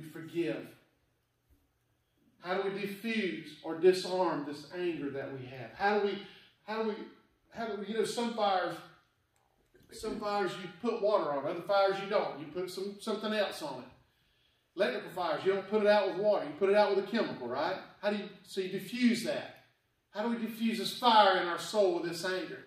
forgive. How do we diffuse or disarm this anger that we have? How do we, how do we, how do we, you know, some fires, some fires you put water on, other fires you don't. You put some something else on it. Electrifiers, you don't put it out with water. You put it out with a chemical, right? How do you, so you diffuse that. How do we diffuse this fire in our soul with this anger?